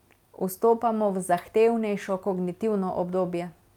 Vstopamo v zahtevnejšo kognitivno obdobje.